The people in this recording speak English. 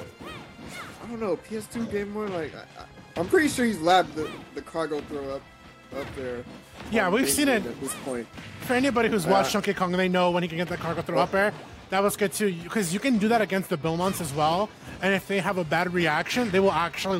I don't know. PS2 game more like I, am pretty sure he's lapped the the cargo throw up up there yeah, we've seen it. At this point. For anybody who's watched Donkey Kong, they know when he can get that cargo throw up air. That was good too, because you can do that against the Belmonts as well. And if they have a bad reaction, they will actually